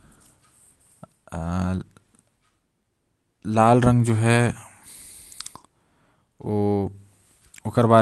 लाल रंग